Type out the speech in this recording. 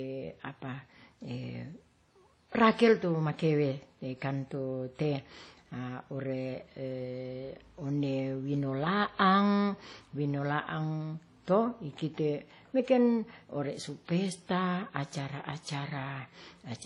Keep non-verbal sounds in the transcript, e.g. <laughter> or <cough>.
<hesitation> rakel tu makewe <hesitation> kan tu te ure une winola'ang, winola'ang to ikite wekwn ore' su pesta, acara-acara